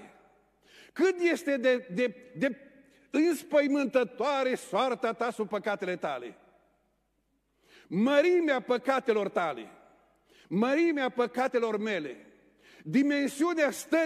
cât este de, de, de înspăimântătoare soarta ta sub păcatele tale, mărimea păcatelor tale, mărimea păcatelor mele, dimensiunea stării